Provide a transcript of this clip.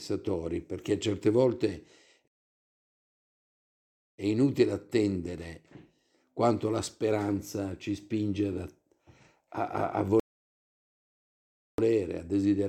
pensatori, perché certe volte è inutile attendere quanto la speranza ci spinge a, a, a volere, a desiderare,